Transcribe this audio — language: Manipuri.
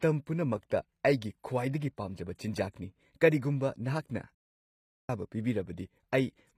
ꯄꯨꯝꯅꯃꯛꯇ ꯑꯩꯒꯤ ꯈ꯭ꯋꯥꯏꯗꯒꯤ ꯄꯥꯝꯖꯕ ꯆꯤꯟꯖꯥꯛꯅꯤ, ꯀꯔꯤꯒꯨꯝꯕ ꯅꯍꯥꯛꯅ ꯑꯌꯥꯕ ꯄꯤꯕꯤꯔꯕꯗꯤ, ꯑꯩ